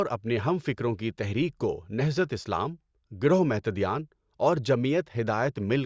اپنے ہم فکروں کی تحریک کو نہضت اسلام، گروہ مہتدیان، اور جمعیت ہدایت مل